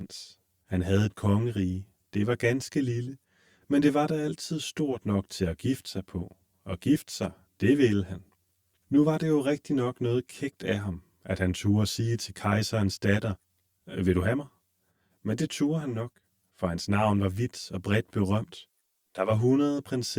prins. Han havde et kongerige. Det var ganske lille, men det var da altid stort nok til at gifte sig på. Og gifte sig, det ville han. Nu var det jo rigtig nok noget kægt af ham, at han turde sige til kejserens datter, øh, vil du have mig? Men det turde han nok, for hans navn var vidt og bredt berømt. Der var hundrede prinsesser,